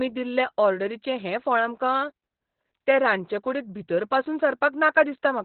दिल्ले ऑर्डरीचें हें फळ आमकां? ते रांदचेकुडींत भीतर पासून सरपाक नाका दिसता